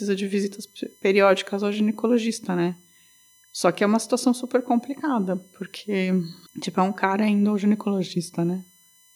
de visitas periódicas ao ginecologista, né? Só que é uma situação super complicada, porque, tipo, é um cara indo ao ginecologista, né?